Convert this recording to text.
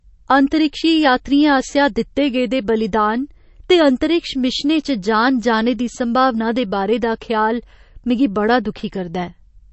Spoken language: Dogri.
अंतरिक्षी यात्रियें आसेआ दित्ते गेदे बलिदान ते अंतरिक्ष मिशनें च जान जाने दी संभावना दे बारे दा ख्याल मिगी बड़ा दुखी करदा ऐ।